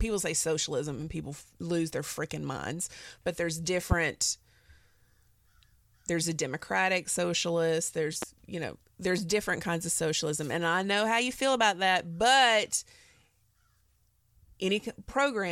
people say socialism and people f- lose their freaking minds, but there's different there's a democratic socialist there's you know there's different kinds of socialism and i know how you feel about that but any programs